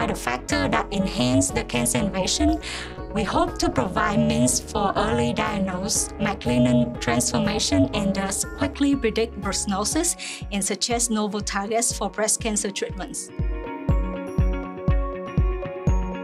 the factor that enhance the cancer invasion, we hope to provide means for early diagnosis, malignant transformation, and thus quickly predict prognosis and suggest novel targets for breast cancer treatments.